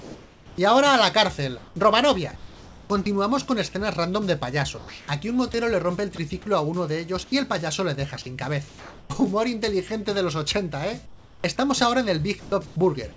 Y ahora a la cárcel, novias. Continuamos con escenas random de payasos. Aquí un motero le rompe el triciclo a uno de ellos y el payaso le deja sin cabeza. Humor inteligente de los 80, ¿eh? Estamos ahora en el Big Top Burger,